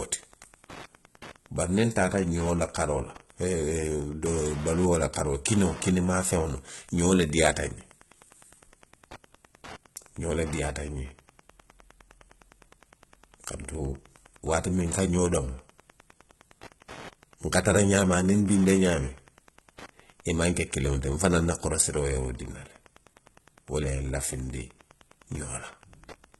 ti. Bari niŋ ntaata ňoo la karoo la, ee,, baluola karoo la, kinoo, kinimaa feŋo, ňoo le diiyaata nňe. ňoo le diiyaata nňe. Kaatu waati miŋ nka ňoo domo. nka tara ňaamiŋ aniŋ bii nbe ňaamiŋ. i maŋ ke kiliŋo ti, nfanaŋ na korosiroo ye wo dii nna le, wo le ye nlafindi ňoo la.